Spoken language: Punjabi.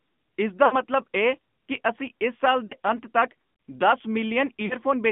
ਇਸ ਦਾ ਮਤਲਬ ਇਹ ਕੀ ਅਸੀਂ ਇਸ ਸਾਲ ਦੇ ਅੰਤ ਤੱਕ ਦਸ ਮਿਲੀਅਨ ਈਅਰਫੋਨ